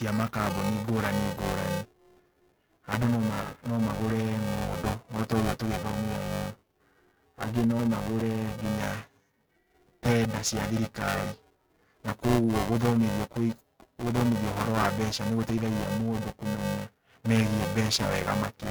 makambuni ngũrani ngũrani. Andũ nomagũre ng'ũndũ otoguo tũthomithagio, angĩ nomagũre ngina tender cia thirikari, na koguo gũthomithio ũhoro wambeca nĩ gũteithagia maũndũ megiĩ mbeca wega makĩria.